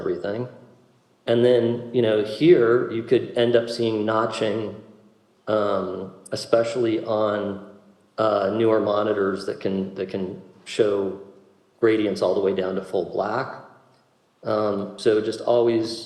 everything. And then, you know, here you could end up seeing notching um, especially on uh, newer monitors that can that can show gradients all the way down to full black. Um, so just always,